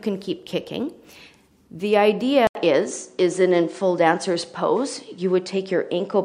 can keep kicking. The idea is, is in full dancer's pose, you would take your ankle